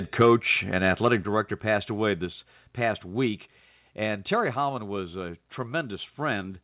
coach and athletic director passed away this past week. And Terry Holland was a tremendous friend.